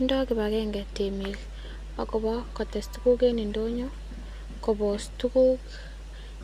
tindo kipagenge temik agobo kotes tuguk en ndonyo kobos tuguk